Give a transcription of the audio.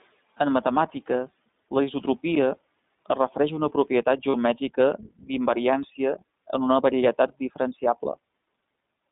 En matemàtiques, la isotropia es refereix a una propietat geomètrica d'invariància en una varietat diferenciable.